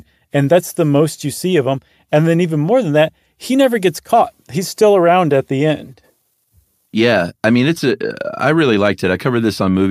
and that's the most you see of him. And then even more than that, he never gets caught. He's still around at the end. Yeah, I mean it's a. I really liked it. I covered this on Movie